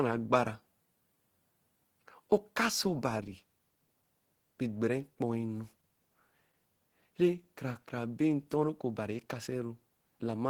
agbara okasobari krakrabanton ra kaseru, lamar